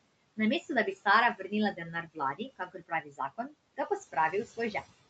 Namesto, da bi Sara vrnila denar vladi, kakor pravi zakon, ga pospravi v svoj žep.